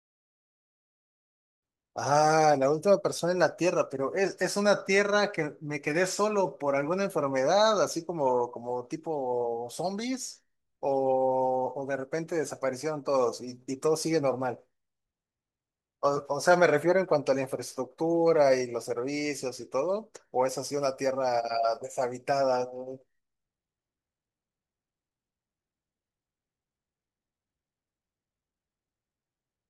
Ah, la última persona en la Tierra, pero es, es una Tierra que me quedé solo por alguna enfermedad, así como, como tipo zombies, o, o de repente desaparecieron todos y, y todo sigue normal. O, o sea, me refiero en cuanto a la infraestructura y los servicios y todo, o es así una Tierra deshabitada. ¿no?